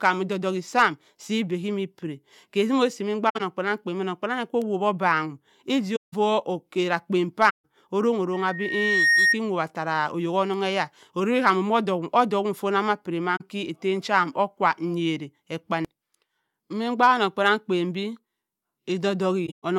kam odok-odok ue sam si egbe mmi piyra ke simo si onnong kpa-nng kpan cho owbu obam egbe owobu o’ka akpen paam orrong orranng be ee iki owobu ttara annong keer owuri be kaam omo-odok-m odok-m mfona ma piri ma ettem cham okwa nyara immi ekpe onnong kpanann kpan bi edok dok-e onnong